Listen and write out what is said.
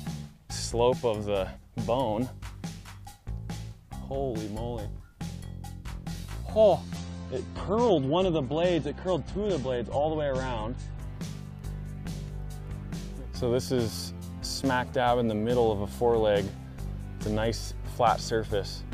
slope of the bone. Holy moly. Oh, it curled one of the blades, it curled two of the blades all the way around. So this is smack dab in the middle of a foreleg. It's a nice flat surface.